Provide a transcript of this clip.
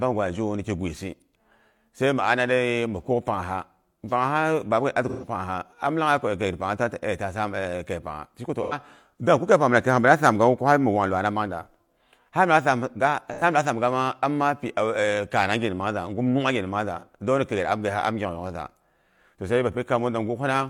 pangu gwa zhehu ni ki gwisi. Sai mi ana dei mi kuk panghala, baba gyit ati panghaha. Am lagha? Ko e keigit pangha ti aye ta saam kaipang ngha. Am sheko a danghi kuk keipang mina. keipang bina saam ghawu har mi wanglnana mang da. Ha bilak saam ta, a ta bim sam gam mapi aure gin mang da. Dole keighit am ngyonghoyong za. Toh sai bapi kamu da ngmk hana